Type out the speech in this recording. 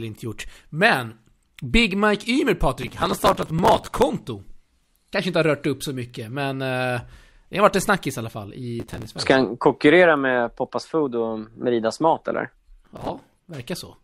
inte gjort. Men Big Mike Ymer, Patrik, han har startat matkonto. Kanske inte har rört upp så mycket, men eh, det har varit en snackis i alla fall i tennisvärlden. Ska han konkurrera med Poppas Food och Meridas Mat, eller? Ja, verkar så.